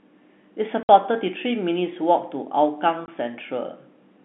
it's about thirty three minutes' walk to Hougang Central